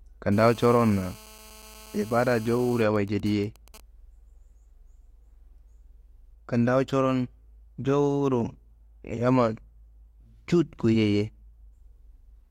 kintawu coronna ibada jowuro yammayi jediye kintawu coron jowuro yamma jut goyei ye.